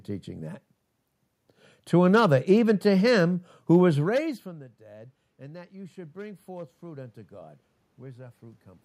teaching that to another, even to him who was raised from the dead, and that you should bring forth fruit unto God. Where's that fruit come